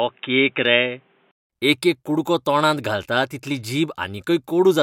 तो केक रे? एकेक कुडको तोंडांत घालता तितली जीब आनीकय कोडू